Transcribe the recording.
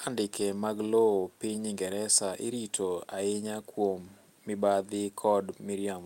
andika mag lowoe piny ingereza irito ainya kuom mibadhi kod miriambo